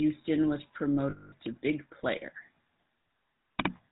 Uston was promoted to "Big Player".